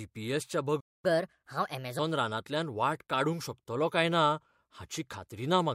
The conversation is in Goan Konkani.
पी. एस.च्या बगर हांव अमेझॉन रानांतल्यान वाट काडूंक शकतलों काय ना हाची खात्री ना म्हाका.